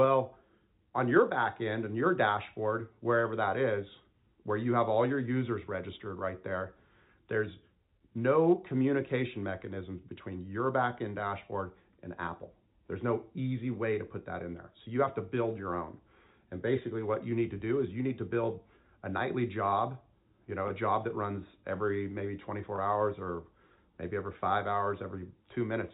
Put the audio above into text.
Well, on your back end and your dashboard, wherever that is, where you have all your users registered right there, there's no communication mechanism between your back end dashboard and Apple. There's no easy way to put that in there. So you have to build your own. And basically, what you need to do is you need to build a nightly job, you know, a job that runs every maybe 24 hours or maybe every five hours, every two minutes